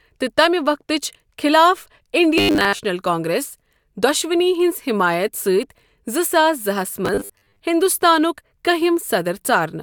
تہٕ تمِہ وقتٕچ خلاف انڈین نیشنل کانگریس دۄشوٕنی ہنٛز حمایت سۭتۍ زٕ ساس زٕ ہَس منٛز ہندوستانُک کٔہِم صدر ژارنہٕ۔